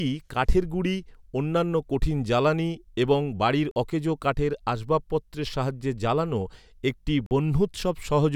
কাঠের গুঁড়ি, অন্যান্য কঠিন জ্বালানি এবং বাড়ির অকেজো কাঠের আসবাবপত্রের সাহায্যে জ্বালানো একটি বহ্ন্যুৎসব সহযোগে